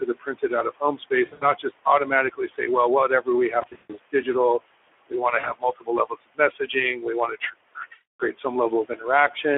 the printed out of home space and not just automatically say, well, whatever we have to do is digital. We want to multiple levels of messaging. We want to tr- try create some level of interaction.